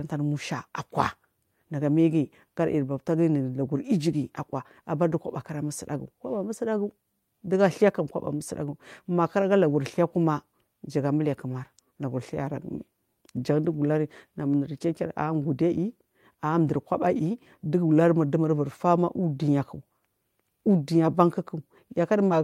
anu musha akwa nagu amaiguyi gula yiri bauta guyi lagu igu guyi abardu koba kura munagura koba musdafu dugu athuya kam koba musdagu magu kudaga laguri thai kuma jagamiliya kumar lagur thal aragumai jan dugu uliri namur mdu kinkir ah gudi aiyi ah mdur koba aiyi dugu uliyamur ivuri fama ku uduniya ku udumya banku ku ya magu aga